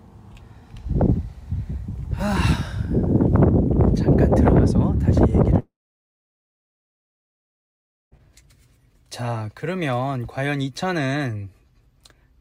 자, 그러면 과연 이 차는